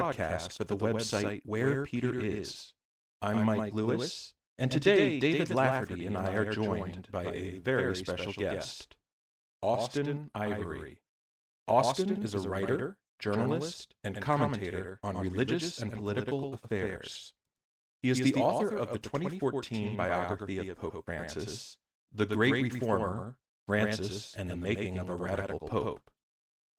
podcast for the website Where Peter Is. I'm Mike Lewis, and today David Lafferty and I are joined by a very special guest, Austen Ivereigh. Austin is a writer, journalist, and commentator on religious and political affairs. He is the author of the 2014 biography of Pope Francis, The Great Reformer, Francis and the Making of a Radical Pope.